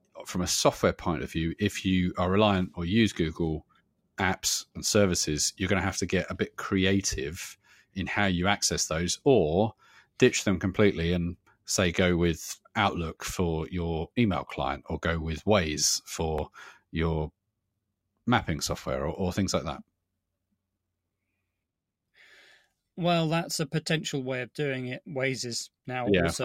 from a software point of view, if you are reliant or use Google apps and services, you're going to have to get a bit creative in how you access those, or ditch them completely and say go with Outlook for your email client, or go with Waze for your mapping software, or, or things like that. Well, that's a potential way of doing it. Waze is now yeah, also